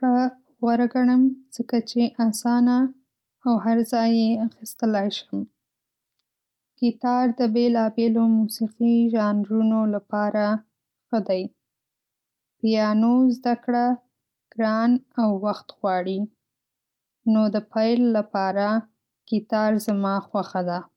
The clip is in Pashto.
کړه غوره ګڼم ځکه چې اسانه او هر ځای یې اخیستلای شم. ګیتار د بېلابېلو موسیقي ژانرونو لپاره ښه دی. پیانو زده کړه ګران او وخت غواړي. نو د پیل لپاره ګیتار زما خوښه ده.